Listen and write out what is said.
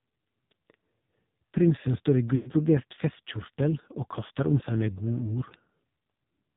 Prinsen står i gullbrodert festkjortel og kaster om seg med godord.